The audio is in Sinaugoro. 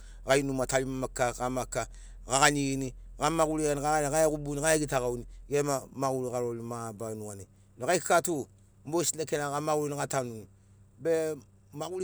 gai numa tarimama kika gama kika gaganirini gamaguri iagirini gavegubuni gavegitagauni gema maguri garori mabarari nuganai. Be gai kika tu mogesina gamagurini gatanuni. Be maguri